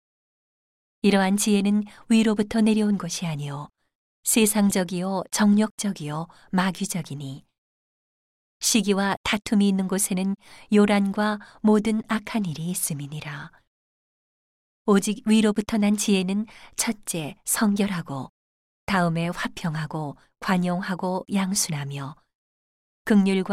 이러한 지혜는 위로부터 내려온 것이 아니요 세상적이요 정력적이요 마귀적이니 시기와 다툼이 있는 곳에는 요란과 모든 악한 일이 있음이니라. 오직 위로부터 난 지혜는 첫째 성결하고 다음에 화평하고 관용하고 양순하며 극률과